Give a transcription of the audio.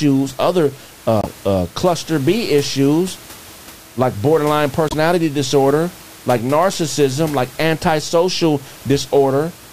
issues, other uh, uh, cluster B issues, like borderline personality disorder, like narcissism, like antisocial disorder,